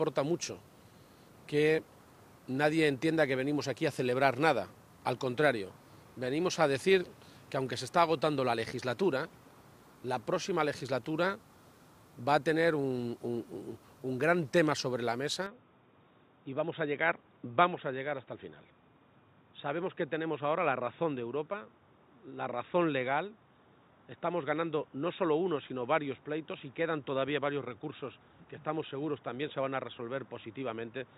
importa mucho que nadie entienda que venimos aquí a celebrar nada, al contrario, venimos a decir que aunque se está agotando la legislatura, la próxima legislatura va a tener un, gran tema sobre la mesa y vamos a llegar, vamos a llegar hasta el final. Sabemos que tenemos ahora la razón de Europa, la razón legal, estamos ganando no solo uno, sino varios pleitos y quedan todavía varios recursos que estamos seguros también se van a resolver positivamente